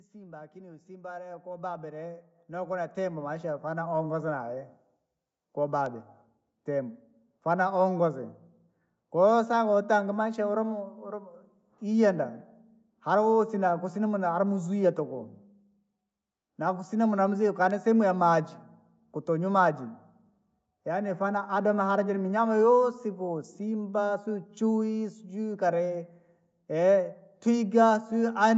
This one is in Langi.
nisimba lakini wi simba alele koo bado lee. Na ukula tembo maisha yofana ongozala eehe, koo bado tembo, fana ongoze, koo saa voutanga maisha youlumo ulumo iyenda, hala wosi na kusina na muna hara muzia tuku. Na kusina muna muzee ukana sehemu ya maji, kutonyumaji, yaani fana hadema hara jiriminyama yoosi ku simba, siu chui sijui kali, kigasi yaani.